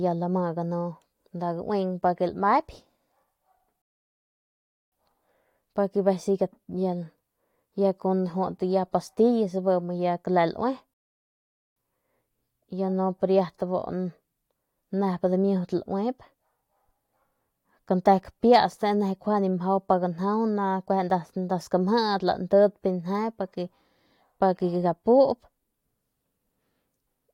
ya lama ganu nda gauin pa que lmaip pa que siga kue con pastillas be kle luep ya nop ariat nep dimiut luep kante kpias ne kjuende majau pa ganjau ne pa nda scamjet lante bi nje pa que gapup